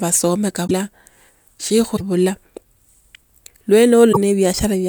basoma kabula, shiokhulia abula lwali noli ne ebiashara